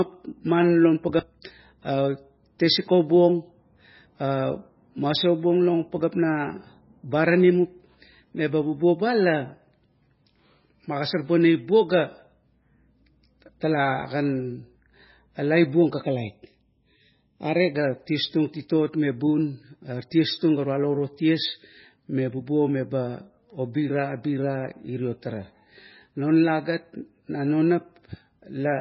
manlon pageap, are tesiko buong, masiubuong non pageap na baranimup, meba bubuo ba la magosorbuong neip neip buo ga talagan laibuong kakalait. Are ga ties tung titot me bun ties tung ga tuala uro ties ma bubuo meba obira, obira irio tara. Na la gat na non nap la